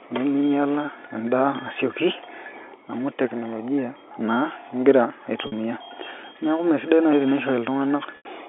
niminyala endaa asioki, amu teknolojia naa igira aitumia. Neeku mesidai nai tenishori iltung'anak